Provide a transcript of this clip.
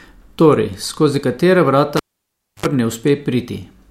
Torej, skozi katera vrata ne uspe priti?